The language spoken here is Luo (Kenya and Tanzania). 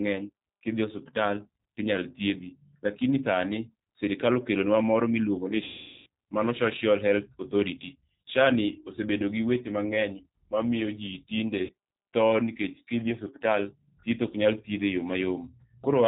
mang'eny, kidhi osuptal tinyal thiedhi. Lakini sani, sirikal okelonwa moro miluongo ni mano Shoshiol Health Authority. SHA ni osebedo gi weche man'eny ma miyo ji tinde tho nikech kidhi osuptal, thiedh ok nyathiedhi e yo mayom. Koro